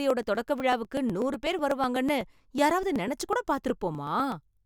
தொடக்க விழாவுக்கு நூறு பேர் வருவாங்கன்னு யாராவது நினைச்சு கூட பார்த்திருப்போமா?